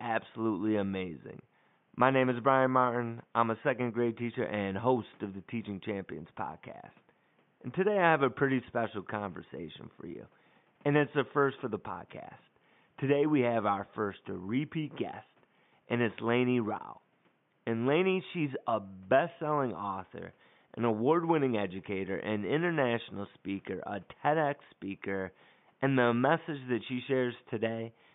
absolutely amazing. My name is Brian Martin. I'm a second grade teacher and host of the Teaching Champions podcast. And today I have a pretty special conversation for you. And it's a first for the podcast. Today we have our first repeat guest, and it's Lainie Rowell. And Lainie, she's a best selling author an award winning educator, an international speaker, a TEDx speaker, and the message that she shares today